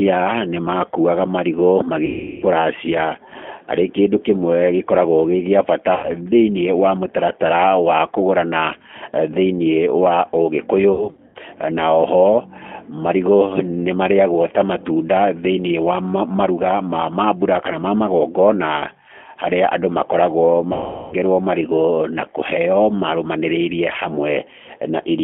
atumia nĩ makuaga marigũ magĩthiĩ kũracia, arĩ kĩndũ kiĩmwe gĩkoragwo gĩ gĩa bata thĩiniĩ wa mũtaratara wa kũgũrana thĩiniĩ wa ũgĩkũyũ. Na o ho marigũ nĩ marĩagwo ta matunda thĩiniĩ wa maruga kana mambura ma magongona, harĩa andũ makoragwo makĩrengerwo marigũ na kũheyo marũmanĩrĩirie hamwe na